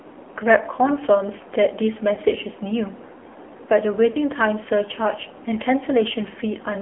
Grab confirms that this message is new but the waiting time surcharge and cancellation fee are